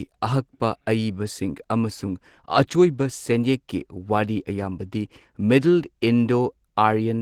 ꯑꯍꯛꯄ ꯑꯏꯕꯁꯤꯡ ꯑꯃꯁꯨꯡ ꯑꯆꯣꯏꯕ ꯁꯦꯟꯌꯦꯛꯀꯤ ꯋꯥꯔꯤ ꯑꯌꯥꯝꯕꯗꯤ ꯃꯤꯗꯜ ꯏꯟꯗꯣ ꯑꯥꯔꯌꯟ